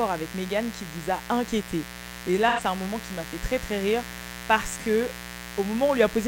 avec Megan qui vous a inquiété Et là, c'est un moment qui m'a fait très très rire parce que au moment où on lui a posé